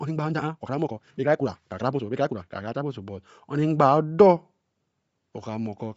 una ngbao jian, okara more ko ekura, kra kra baso ekura kra boso but oni ngbao do omo ka mor kor